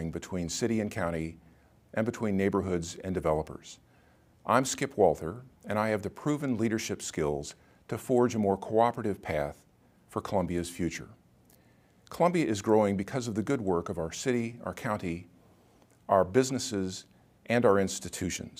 between city and county and between neighborhoods and developers. I'm Skip Walther, and I have the proven leadership skills to forge a more cooperative path for Columbia's future. Columbia is growing because of the good work of our city, our county, our businesses, and our institutions